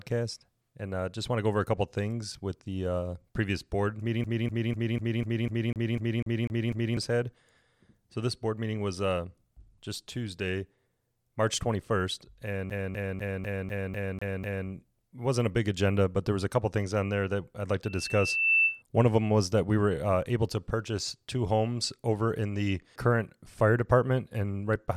podcast, and uh, just want to go over a couple things with the uh, previous board meeting just had. So this board meeting was uh, just Tuesday, March 21st, and wasn't a big agenda, but there was a couple things on there that I'd like to discuss. One of them was that we were uh, able to purchase two homes over in the current fire department and right